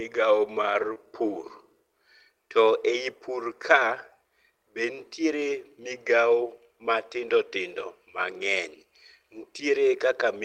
migawo mar Pur. To ei Pur ka be ntiere migawo matindo tindo mang'eny. Nitiere kaka